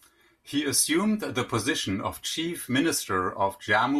He assumed the position of Chief Minister of Jammu